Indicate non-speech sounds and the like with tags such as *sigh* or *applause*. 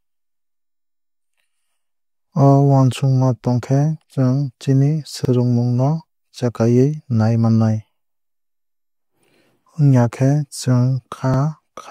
O uansukmung tongkhe *noise* chwng chini swrwngmung no chekawui nai manai. Wngya khe chwng kha